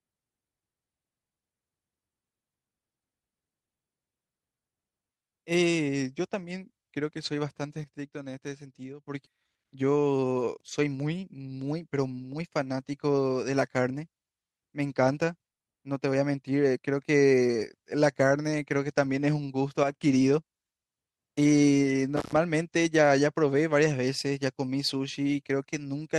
Eh, yo también creo que soy bastante estricto en este sentido porque yo soy muy, muy, pero muy fanático de la carne. Me encanta, no te voy a mentir, eh, creo que la carne creo que también es un gusto adquirido y normalmente ya ya probé varias veces, ya comí sushi y creo que nunca